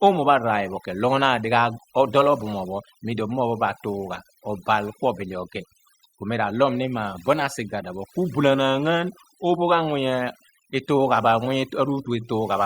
Oomo pho araaraar pho i phen pho keloghonaan dighaag doọl obumoony pho mem di obumoony pho ama obaal, kuoḇeli ogeh mi raloon ni mo a buen a sigada pho kubulamaam ghan ophoogh amuuny ituugha pho rutu ituug a pho